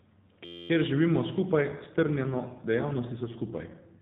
Ker živimo skupaj, strnjeno, dejavnosti so skupaj.